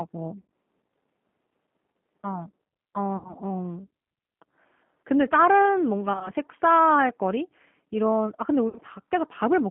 어, 어, 어. 근데 다른 뭔가 식사할 거리? 이런, 아, 근데 우리 밖에서 밥을